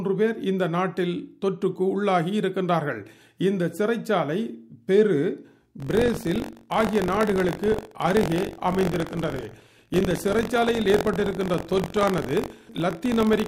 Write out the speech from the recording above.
பேர் இந்த நாட்டில் தொற்றுக்கு உள்ளாகி இருக்கின்றார்கள் இந்த சிறைச்சாலை பெரு பிரேசில் ஆகிய நாடுகளுக்கு அருகே அமைந்திருக்கின்றது இந்த சிறைச்சாலையில் ஏற்பட்டிருக்கின்ற தொற்றானது லத்தீன் அமெரிக்க